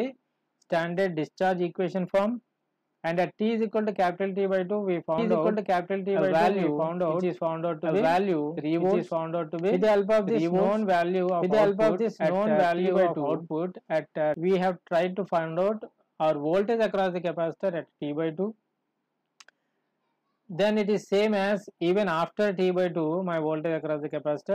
the standard discharge equation form. And at t is equal to capital T by 2, we found out a value which is found out to be 3 volts with the help of this known value of output at uh, T by 2, we have tried to find out our voltage across the capacitor at T by 2. Then it is same as even after T by 2, my voltage across the capacitor